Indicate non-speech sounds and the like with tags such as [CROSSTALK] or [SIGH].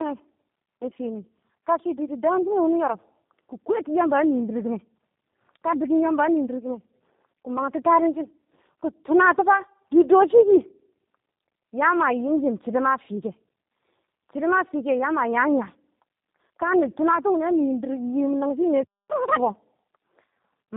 iɪng fini kashɪ didi daan kɪmx wini nɛ yɔrɔb kɪ kwets yamba a nɪɪn dirkime kɪ mangtɔ tallinshi kɪ tuna tu dɪ dɔshɪ kɪ yama fankuwɪ-fankuwɪ shɪdo ma fii kɛ shɪdo ma fike yama tam-yam kə mɪ [UNINTELLIGIBLE] a nɪn dɪrr fankuwɪ nangshing kimx kɪ yiti kɛkɔ